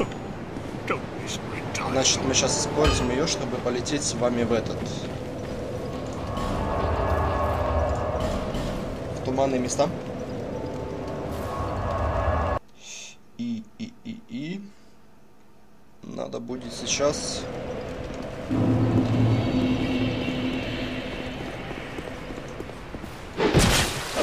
Значит, мы сейчас используем ее, чтобы полететь с вами в этот... туманные места. И, и, и, и... Надо будет сейчас